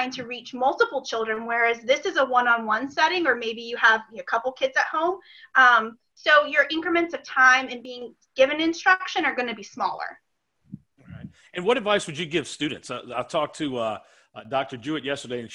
to reach multiple children whereas this is a one-on-one setting or maybe you have a couple kids at home um, so your increments of time and being given instruction are going to be smaller and what advice would you give students? I, I talked to uh, uh, Dr. Jewett yesterday, and